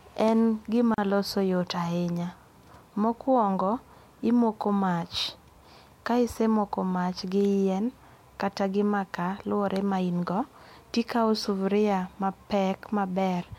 en gimaloso yot ahinya, mokuongo' imoko mach kae kisemoko mach gi yien kata gi makaa luore ma in go, tikawo sufuria mapek maber